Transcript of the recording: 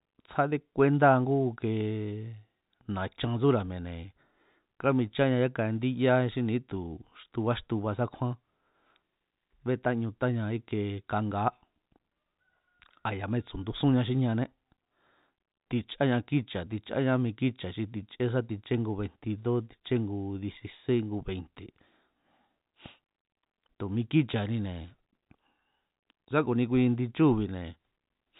tsjádé kúéndáa ngú ike na̱chan tsúra̱ mi̱e̱ne̱ kámicháña yáka ndíya xi ni̱ítu̱ xtubá xtubasá kjúán bétáñutáña ike kangaá a̱ ya̱ mesu̱ndusúnña xí ñané ticháña kícha̱ ticháñá mi kícha̱ xi tiché sá tiché ngu beiti dó tiché ngu diesisé ngu beite̱, tu̱ mi kícha̱nine̱ sá ku̱ni kui ndi chúu̱bi̱ne̱